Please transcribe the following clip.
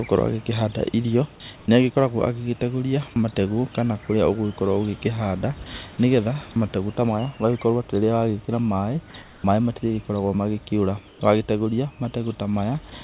gũkorwo akĩhanda irio nĩ agĩkoragwo agĩtegũria mategũ kana kũría ũgũkorwo ũkĩhanda nĩgetha mategũ ta maya ũgagĩkorwo atĩ rĩrĩa wagĩkĩra maĩ maĩ matirĩgĩkoragwo magĩkĩũra, wategũria mategũ ta maya